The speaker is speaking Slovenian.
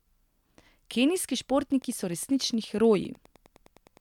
Kenijski športniki so resnični heroji!